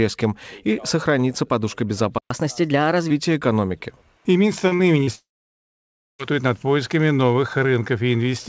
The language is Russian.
резким и сохранится подушка безопасности для развития экономики и Минстраны и Министерство работают над поисками новых рынков и